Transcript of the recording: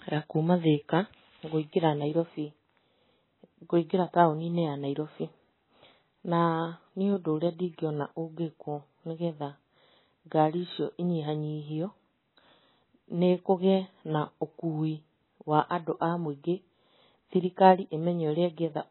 ya kuma Thĩka kũingĩra Nairobi, kũingĩra taũni-inĩ ya Nairobi. Na, niĩ ũndũ ũrĩa ndingĩona ũngĩkwo nĩgetha ngari icio inyihanyihio nĩ kũgĩe na ũkui wa andũ a mũingĩ. Thirikari ĩmenye ũrĩa ĩngĩetha